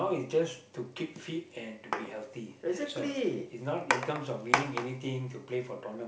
now it's just to keep fit and to be healthy that's all is not in terms of winning anything to play for